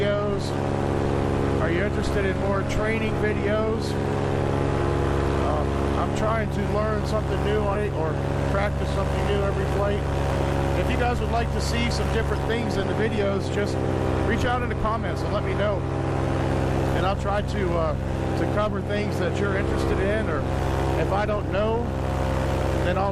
videos? Are you interested in more training videos? I'm trying to learn something new on flight or practice something new every flight. If you guys would like to see some different things in the videos, just reach out in the comments and let me know. And I'll try to, uh, to cover things that you're interested in or if I don't know, then I'll